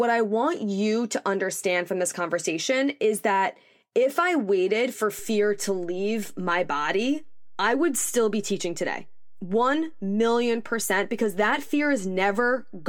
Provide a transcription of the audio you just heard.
I want you to understand from this conversation is that if I waited for fear to leave my body, I would still be teaching today. 1 million percent because that fear is never